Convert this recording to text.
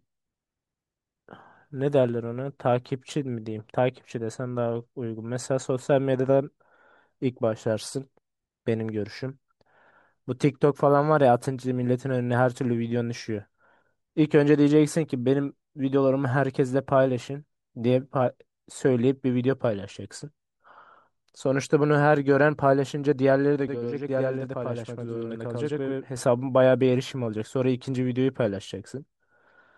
ne derler ona? Takipçi mi diyeyim? Takipçi desem daha uygun. Mesela sosyal medyadan ilk başlarsın. Benim görüşüm. Bu TikTok falan var ya atınca milletin önüne her türlü videon düşüyor. İlk önce diyeceksin ki benim videolarımı herkesle paylaşın diye pa- söyleyip bir video paylaşacaksın. Sonuçta bunu her gören paylaşınca diğerleri de görecek. Diğerleri de paylaşmak zorunda kalacak ve hesabın bayağı bir erişim alacak. Sonra ikinci videoyu paylaşacaksın.